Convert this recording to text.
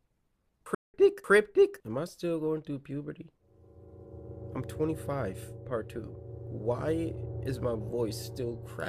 Cryptic? Cryptic? Am I still going through puberty? I'm 25, part two. Why is my voice still